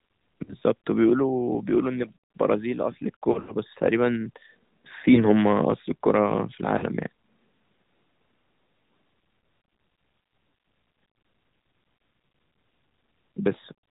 بالظبط وبيقولوا بيقولوا ان البرازيل أصل الكرة بس تقريبا الصين هم أصل الكرة في العالم يعني بس